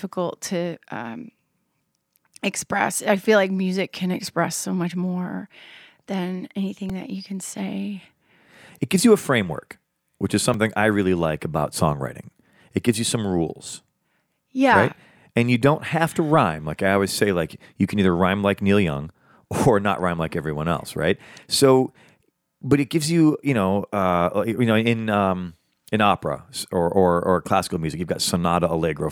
difficult to um, express. I feel like music can express so much more than anything that you can say. It gives you a framework, which is something I really like about songwriting. It gives you some rules. Yeah. Right? And you don't have to rhyme. Like I always say, like you can either rhyme like Neil Young or not rhyme like everyone else, right? So, but it gives you, you know, uh, you know, in um, in opera or, or or classical music, you've got sonata allegro